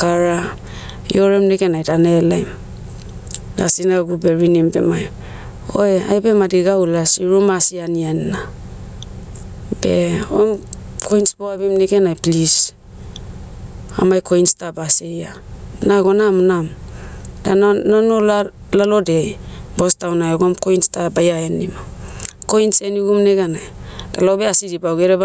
kara, eorem negenai da nahelaim. Da sinagu berinim bemai, oe, aibe madi gau lasi ruma asi anian na. Beh, oem, coins boabim negenai plis, amai coins ta basiaia. Nagwa namo nam. Dana- nola- lalodiai, bos tauna egwa oem coins ta baia henim. Coins ehnigum neganai, toh laube asidibagu edebana